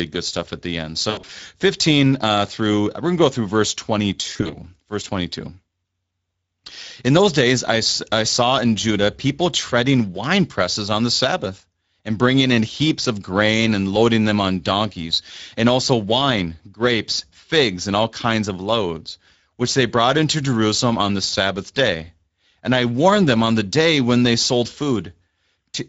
good stuff at the end. So 15 uh, through we're going to go through verse 22. Verse 22. In those days, I, I saw in Judah people treading wine presses on the Sabbath and bringing in heaps of grain and loading them on donkeys, and also wine, grapes, figs, and all kinds of loads, which they brought into Jerusalem on the Sabbath day. And I warned them on the day when they sold food